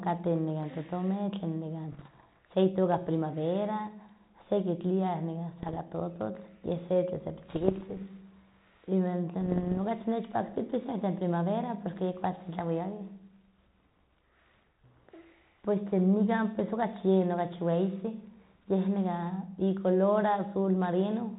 ionkateh nekah totomeh tlen nekan se itoka primavera, se kiliah nekan sakatototl, yeh se tlen sepa tzikitzin, iwan tlen okachi nechpakti yen tlen primavera porque yeh kualtzin tlakuikakin, pues tln nikan yen tlen okachi weyihtzin yeh nekan icolor nekan azul marino,